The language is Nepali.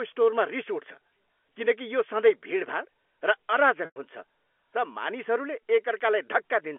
स्टोरमा रिस उठ्छ किनकि यो सधैँ भिडभाड र अराजक हुन्छ र मानिसहरूले एक अर्कालाई धक्का